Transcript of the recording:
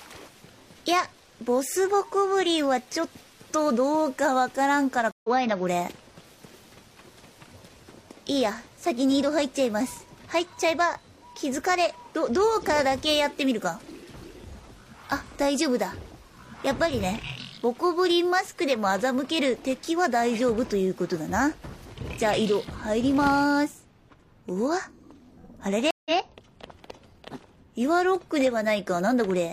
やボスボコブリはちょっとどうかわからんから怖いなこれいいや先に井戸入っちゃいます入っちゃえば気づかれどどうかだけやってみるかあ大丈夫だやっぱりねボコブリンマスクでも欺ける敵は大丈夫ということだなじゃあ井戸入りまーすうわあれれ岩ロックではないかなんだこれ